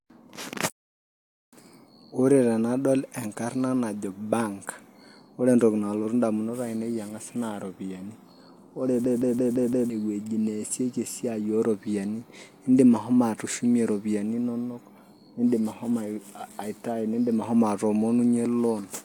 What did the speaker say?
Ore tendaol enkarna najo bank ore entoki nalotu ndamunot ainei ang'as naa iropiyiani ore ewueji naasieki esiai ooropiyiani iindim ashomo atushumie iropiyiani inonok iindim ashomo aitayu, iindim ashomo atoomonunyie loan.